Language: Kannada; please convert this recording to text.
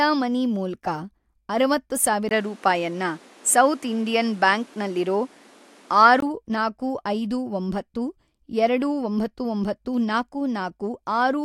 ಮನಿ ಮೂಲ್ಕ ಅರವತ್ತು ಸಾವಿರ ರೂಪಾಯನ್ನ ಸೌಥ್‌ ಇಂಡಿಯನ್‌ ಬ್ಯಾಂಕ್ ನಲ್ಲಿರೋ ಆರು ನಾಲ್ಕು ಐದು ಒಂಬತ್ತು ಎರಡು ಒಂಬತ್ತು ಒಂಬತ್ತು ನಾಲ್ಕು ನಾಲ್ಕು ಆರು